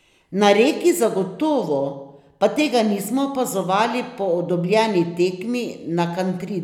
Na Reki zagotovo, pa tega nismo opazovali po dobljeni tekmi na Kantridi.